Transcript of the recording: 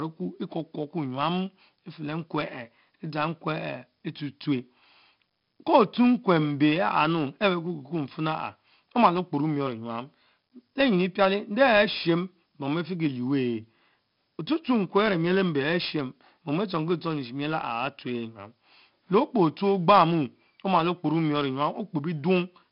kwo keh nyam efer le nkure ehhe edgang naweekin etshusghue. beo tohueh nkuwe mbe alih betwobine chie nifenhou aha, omalo kporo morrenys Ceropines areeh an tshim bom befikie liewen chh, stshueshme nkwels curch mel embe ahh tobris mom chh tchonkitchonie cine miel aha ahh fohue enfr enyam, leh okpe shue Ogban comalo ekporo miorr enyam La ko Okpe beedung